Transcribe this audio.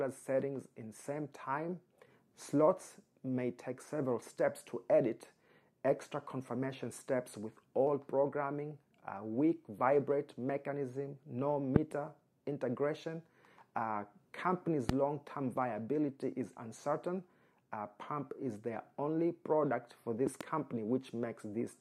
settings in same time. Slots may take several steps to edit, extra confirmation steps with old programming, weak vibrate mechanism, no meter integration. Uh, company's long-term viability is uncertain. Uh, pump is their only product for this company, which makes this